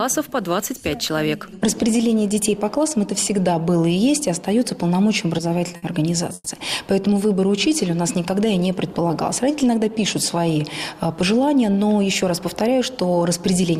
классов по 25 человек. Распределение детей по классам – это всегда было и есть, и остается полномочием образовательной организации организации. Поэтому выбор учителя у нас никогда и не предполагался. Родители иногда пишут свои а, пожелания, но еще раз повторяю, что распределение